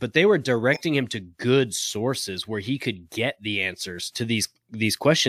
but they were directing him to good sources where he could get the answers to these these questions